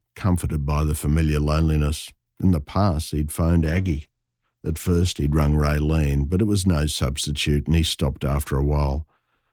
comforted by the familiar loneliness. In the past, he'd phoned Aggie. At first, he'd rung Raylene, but it was no substitute and he stopped after a while.